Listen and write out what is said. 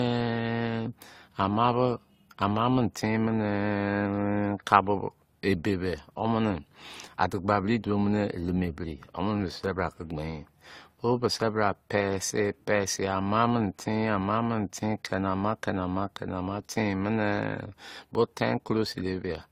ne, ama be, ama mini tin mini kabu ebe be wornin adagbabiri duo mu ne elemebiri worim bisi bra ki gbein yi. Wo bisi bra pesi, pesi, ama mini tin, ama mini tin keni ama, keni ama tin timi ne̱.